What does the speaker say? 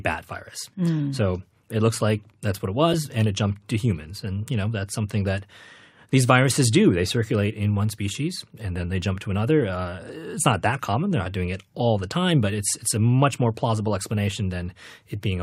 bat virus. Mm. So it looks like that's what it was, and it jumped to humans. And, you know, that's something that these viruses do. They circulate in one species and then they jump to another. Uh, it's not that common. They're not doing it all the time, but it's it's a much more plausible explanation than it being a